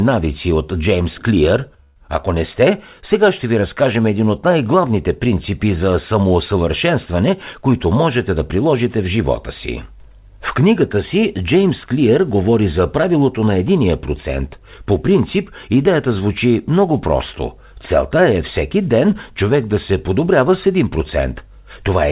навици от Джеймс Клиър? Ако не сте, сега ще ви разкажем един от най-главните принципи за самоусъвършенстване, които можете да приложите в живота си. В книгата си Джеймс Клиер говори за правилото на единия процент. По принцип, идеята звучи много просто. Целта е всеки ден човек да се подобрява с 1%. Това е